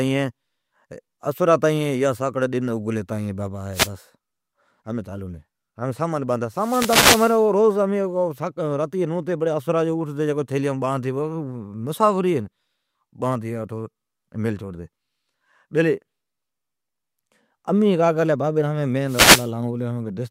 اسرا تائین ہےیا ڈن اگلی تائین۔ ھمین بابین ڈسچارج کرائون لی سامان باندھا۔ سامان تو امچا سامی جی نوتی اسرا جی بڑی میلتی مسافری ہین۔ ھمین مین راملال جائون پلی بابین